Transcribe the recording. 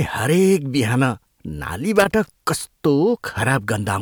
हरेक बिहान नालीबाट कस्तो खराब गन्ध